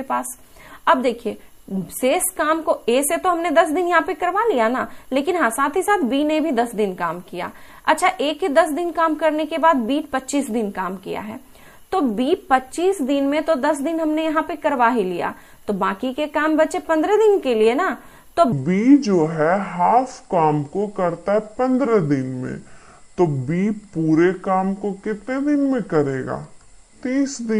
पास अब देखिए शेष काम को ए से तो हमने दस दिन यहाँ पे करवा लिया ना लेकिन हाँ साथ ही साथ बी ने भी दस दिन काम किया अच्छा ए के दस दिन काम करने के बाद बी पच्चीस दिन काम किया है तो बी पच्चीस दिन में तो दस दिन हमने यहाँ पे करवा ही लिया तो बाकी के काम बचे पंद्रह दिन के लिए ना तो बी जो है हाफ काम को करता है पंद्रह दिन में तो बी पूरे काम को कितने दिन में करेगा तीस दिन